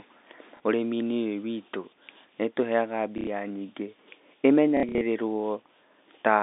ũrĩmi-inĩ ũyũ witũ, nĩ ĩtũhega mbia nyingĩ. Ĩmenyagĩrĩrwo ta;